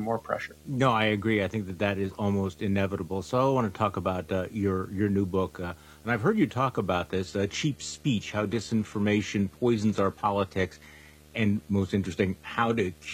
more pressure no i agree i think that that is almost inevitable so i want to talk about uh, your your new book uh, and i've heard you talk about this uh, cheap speech how disinformation poisons our politics and most interesting how to